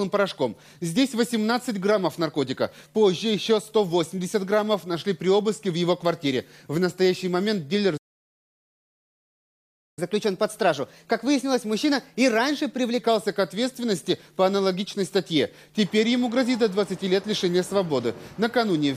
порошком. Здесь 18 граммов наркотика. Позже еще 180 граммов нашли при обыске в его квартире. В настоящий момент дилер заключен под стражу. Как выяснилось, мужчина и раньше привлекался к ответственности по аналогичной статье. Теперь ему грозит до 20 лет лишения свободы. Накануне в